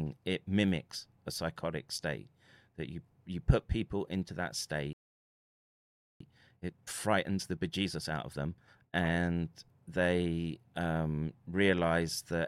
it mimics a psychotic state. That you, you put people into that state, it frightens the bejesus out of them, and they um, realize the